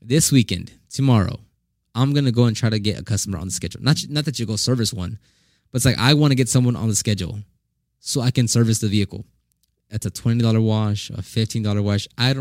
this weekend, tomorrow, I'm gonna go and try to get a customer on the schedule. Not not that you go service one, but it's like I want to get someone on the schedule so I can service the vehicle. That's a twenty dollar wash, a fifteen dollar wash. I don't